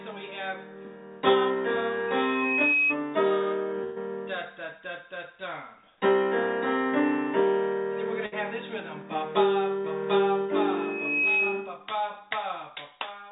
so we have bum, bum, bum, da da da da dum. And then we're gonna have this rhythm ba ba ba ba ba ba ba ba ba ba ba ba